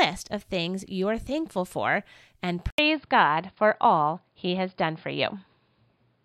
list of things you are thankful for and praise God for all He has done for you.